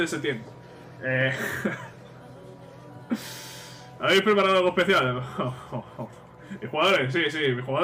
de septiembre. Eh... ¿Habéis preparado algo especial? ¿Y jugadores? Sí, sí, mis jugadores